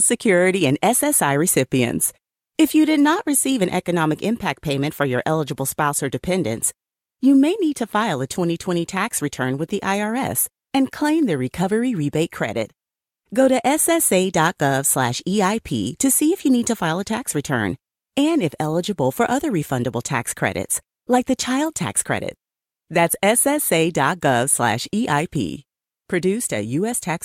Security and SSI recipients. If you did not receive an economic impact payment for your eligible spouse or dependents, you may need to file a 2020 tax return with the IRS and claim the recovery rebate credit. Go to ssa.gov/eip to see if you need to file a tax return and if eligible for other refundable tax credits, like the child tax credit. That's ssa.gov slash EIP. Produced at U.S.